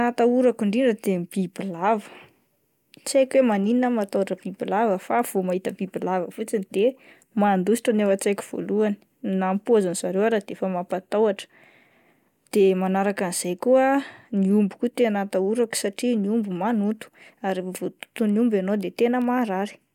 atahorako indrindra de ny bibilava tsy haiko hoe manino aho no matahotra bibilava fa vao mahita biby lava fotsiny de mandositra no ao an-tsaiko voalohany na ny pozin'ny zareo ary de efa mampatahotra, de manaraka an'izay koa ny omby koa tena atahorako satria ny omby manonto ary raha voatoton'ny omby ianao dia tena maharary.